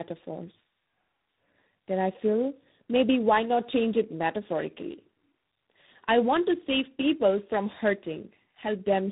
metaphors. Then I feel maybe why not change it metaphorically? I want to save people from hurting help them